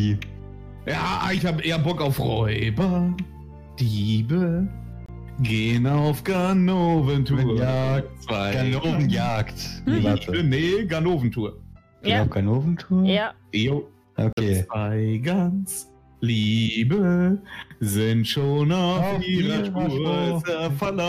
Ja, ich habe eher Bock auf Räuber, Diebe, Gehen auf Ganoventour. Jagd. Zwei. Ganovenjagd. Nee, nee, Ganoventour. Gehen ja. auf Ganoventour? Ja. Jo. Okay. Zwei ganz Liebe sind schon auf, auf ihrer Spur, ist der Fall